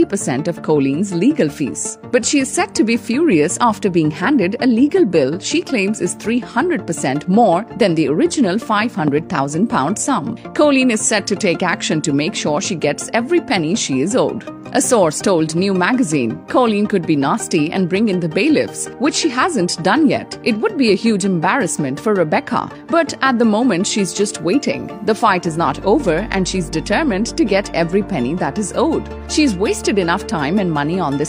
90% of Coleen's legal fees. But she is said to be furious after being being handed a legal bill she claims is 300% more than the original £500,000 sum. Coleen is set to take action to make sure she gets every penny she is owed. A source told New Magazine Coleen could be nasty and bring in the bailiffs, which she hasn't done yet. It would be a huge embarrassment for Rebekah, but at the moment she's just waiting. The fight is not over and she's determined to get every penny that is owed. She's wasted enough time and money on this